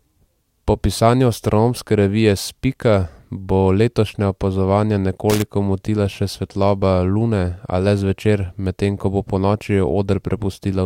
Po pisanju astronomske revije Spika bo letošnja opazovanja nekoliko motila še svetloba Lune, a le zvečer, medtem ko bo ponoči oder prepustila